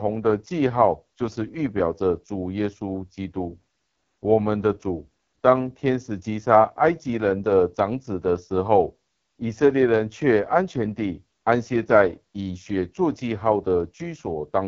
虹的记号，就是预表着主耶稣基督，我们的主。当天使击杀埃及人的长子的时候，以色列人却安全地。安歇在以血作记号的居所当